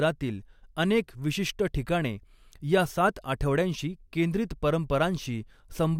मंदिरातील अनेक विशिष्ट ठिकाणे या सात आठवड्यांशी केंद्रित परंपरांशी